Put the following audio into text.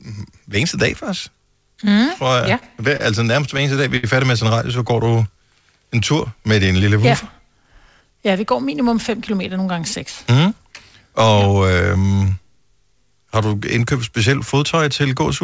hver eneste dag faktisk. Mm, tror jeg. Ja. Hver, altså nærmest hver eneste dag, vi er færdige med sådan radio, så går du en tur med din lille woofer. Ja. ja, vi går minimum 5 km, nogle gange 6. Mm. Og ja. øhm, har du indkøbt specielt fodtøj til gåsur?